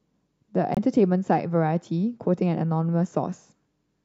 but entertainment site Variety quoting an anonymous source